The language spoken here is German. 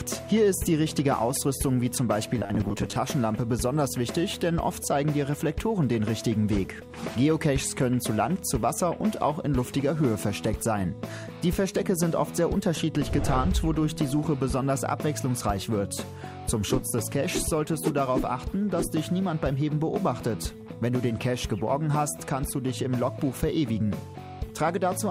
Hier ist die richtige Ausrüstung wie zum Beispiel eine gute Taschenlampe besonders wichtig, denn oft zeigen die Reflektoren den richtigen Weg. Geocaches können zu Land, zu Wasser und auch in luftiger Höhe versteckt sein. Die Verstecke sind oft sehr unterschiedlich getarnt, wodurch die Suche besonders abwechslungsreich wird. Zum Schutz des Caches solltest du darauf achten, dass dich niemand beim Heben beobachtet. Wenn du den Cache geborgen hast, kannst du dich im Logbuch verewigen. Trage dazu